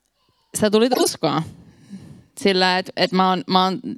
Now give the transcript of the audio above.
sä tulit uskoa sillä, että et mä, oon, mä oon,